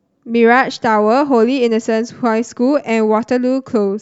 Mirage Tower Holy Innocents' High School and Waterloo Close